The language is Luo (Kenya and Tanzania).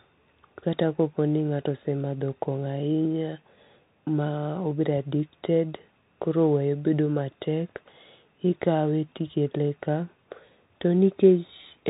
kata kopo ni ng'ato osemadho kong'o ahinya ma obedo addicted koro weyo bedo matek. Ikawe ti ikele ka. To nikech